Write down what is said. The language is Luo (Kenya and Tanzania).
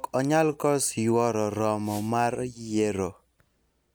onyal kos yuoro romo mar yiero